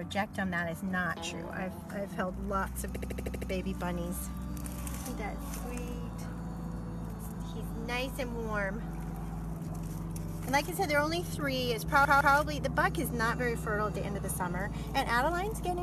reject them. That is not true. I've, I've held lots of baby bunnies. Isn't that sweet? He's nice and warm. And like I said, there are only three. It's probably, the buck is not very fertile at the end of the summer. And Adeline's getting